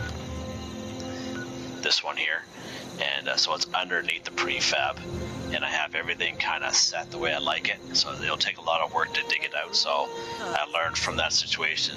This one here. And uh, so it's underneath the prefab. And I have everything kind of set the way I like it. So it'll take a lot of work to dig it out. So I learned from that situation